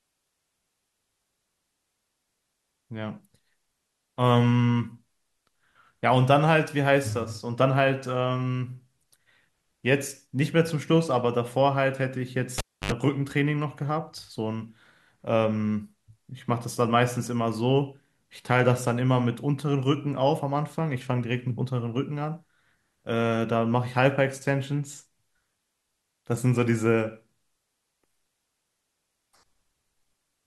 ja. Ähm, ja, und dann halt, wie heißt das? Und dann halt ähm, jetzt nicht mehr zum Schluss, aber davor halt hätte ich jetzt Rückentraining noch gehabt. So ein, ähm, ich mache das dann meistens immer so. Ich teile das dann immer mit unteren Rücken auf am Anfang. Ich fange direkt mit unteren Rücken an. Äh, dann mache ich Hyper Extensions. Das sind so diese,